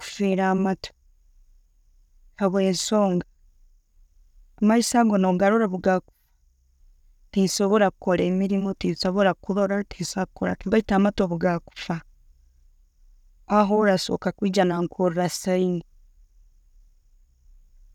nakufire amatu, habwensonga amaiso ago nogarora bwe ga, tinsobora kukora emirimu, tinsobora kurora, tinsobora kukoraki baitu amatu bwegakufa, aho oli asoka kwijja nankora sign.